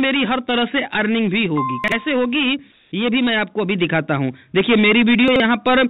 मेरी हर तरह से अर्निंग भी होगी कैसे होगी ये भी मैं आपको अभी दिखाता हूँ देखिए मेरी वीडियो यहाँ पर